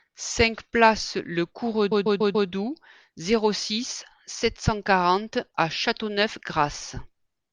cinq place Le Courredou, zéro six, sept cent quarante à Châteauneuf-Grasse